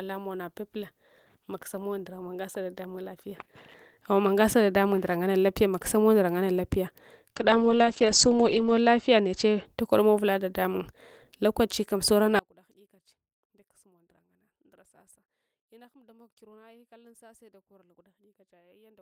alamum napila makasamum ndra angasa dadmumndra lafiya awa mangesa ndra ane lafiya makasamowa nfra gnanne lapiya kadum kapiya sumun ime lapiya neche takos mun avla dadamun lokachi kam naschura naguda